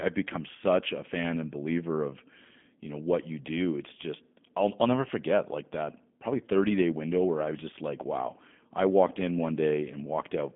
I've become such a fan and believer of you know what you do it's just I'll, I'll never forget like that probably 30 day window where i was just like wow i walked in one day and walked out